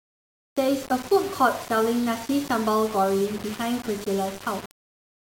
there is a food courts selling Nasi Sambal Goreng behind Pricilla's house